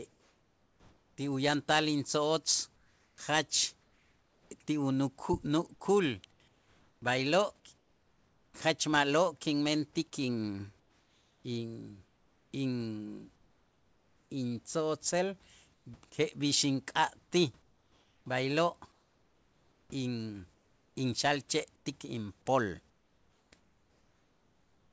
ti uyantal intzo'otz jach ti unuku'-nu'kul, b'aylo' jach ma'lo' kinmentik in in- intzo'otzel jeb'ix ink'atij b'aylo' in- inxalche'tik inpol.